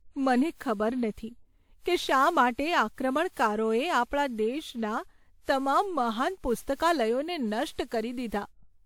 મને ખબર નથી કે શા માટે આક્રમણકારોએ આપણા દેશના તમામ મહાન પુસ્તકાલયોને નષ્ટ કરી દીધાં.